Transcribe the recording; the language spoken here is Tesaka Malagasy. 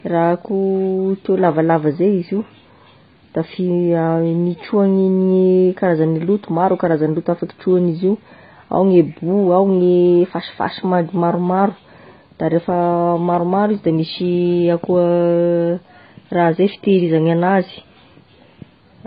raha akoa tuyau lavalava zay izy io, da fihy a- gn'hitrohagny gne karazagny loto maro gne karazagny loto afaky trohagn'izy io, ao gne bo, ao gne fasifasy mandy maromaro, de rehefa maromaro izy de misy akoa raha zay fitehirizagny anazy,